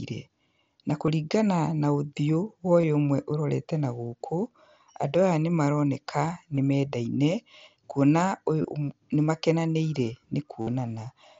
Na kũringana na ũthiũ wa ũyũ ũmwe ũrorete na gũkũ, andũ aya nĩ maroneka nĩ mendaine kuona ũyũ ũmwe, nĩ makenanĩire nĩ kwonana.